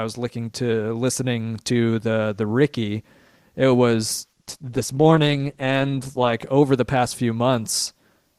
was looking to listening to the the Ricky. It was t- this morning and like over the past few months